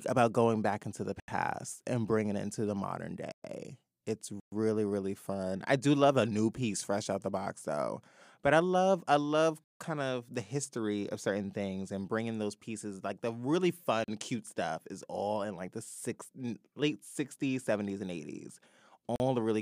about going back into the past and bringing it into the modern day. It's really really fun. I do love a new piece fresh out the box though, but I love I love kind of the history of certain things and bringing those pieces like the really fun cute stuff is all in like the six late '60s, '70s, and '80s. All the really